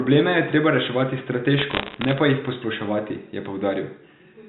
Probleme je treba reševati strateško, ne pa jih posploševati, je poudaril.